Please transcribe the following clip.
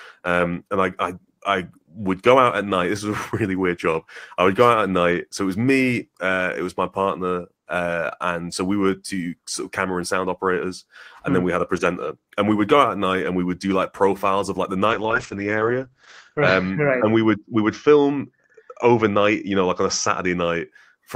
um and i i i would go out at night. This was a really weird job. I would go out at night. So it was me, uh, it was my partner, uh, and so we were two sort of camera and sound operators, and then hmm. we had a presenter. And we would go out at night and we would do like profiles of like the nightlife in the area. Right, um, right. And we would we would film overnight, you know, like on a Saturday night for